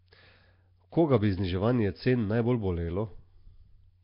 Koga bi zniževanje cen najbolj bolelo?